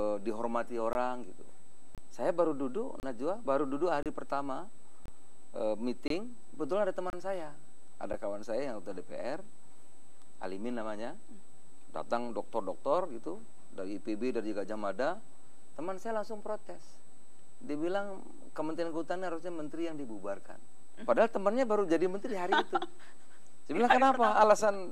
dihormati orang gitu. Saya baru duduk, Najwa, baru duduk hari pertama e, meeting, betul ada teman saya. Ada kawan saya yang udah DPR, Alimin namanya. Datang dokter-dokter gitu dari IPB dari Gajah Mada. Teman saya langsung protes dibilang Kementerian Kehutanan harusnya menteri yang dibubarkan. Padahal temannya baru jadi menteri hari itu. Saya bilang kenapa? Alasan